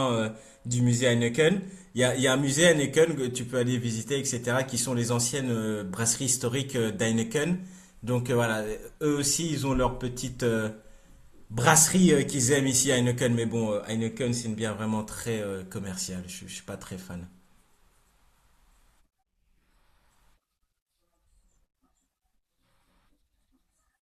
euh, du musée Heineken. Il y a, il y a un musée Heineken que tu peux aller visiter, etc., qui sont les anciennes euh, brasseries historiques euh, d'Heineken. Donc euh, voilà, eux aussi, ils ont leur petite euh, brasserie euh, qu'ils aiment ici à Heineken. Mais bon, euh, Heineken, c'est une bière vraiment très euh, commerciale. Je, je suis pas très fan.